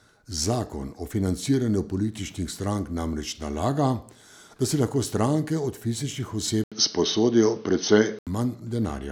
Zakon o financiranju političnih strank namreč nalaga, da si lahko stranke od fizičnih oseb sposodijo precej manj denarja.